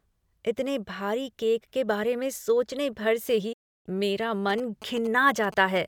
इतने भारी केक के बारे में सोचने भर से ही मेरा मन घिन्ना जाता है।